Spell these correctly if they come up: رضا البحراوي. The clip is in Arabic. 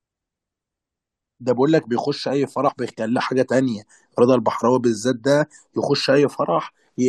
ده بقول لك بيخش اي فرح بيخليه حاجه تانية رضا البحراوي بالذات ده يخش اي فرح